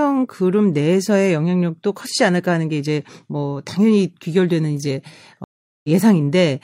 그룹 내에서의 영향력도 커지지 않을까 하는 게 이제 뭐 당연히 귀결되는 이제 어, 예상인데